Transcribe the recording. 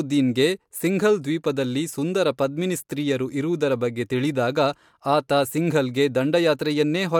ಅಲಾವುದ್ದೀನ್ಗೆ ಸಿಂಘಲ್ ದ್ವೀಪದಲ್ಲಿ ಸುಂದರ ಪದ್ಮಿನಿ ಸ್ತ್ರೀಯರು ಇರುವುದರ ಬಗ್ಗೆ ತಿಳಿದಾಗ, ಆತ ಸಿಂಘಲ್ಗೆ ದಂಡಯಾತ್ರೆಯನ್ನೇ